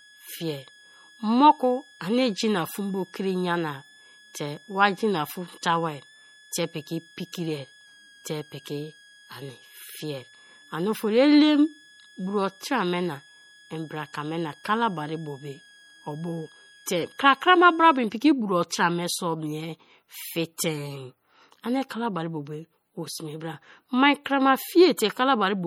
fiea; moku ani yen afu bo krin yana te wa genafu tawo te piki pikrie te piki ani fiea ani fori elem buru otera me na mbraka me na kalabari bo be obu teim; (kra kra ma bra bu inn piki buruotera me so mie fi teim, ani kalabari bo be o sme bra mai kra ma fie te kala bari bo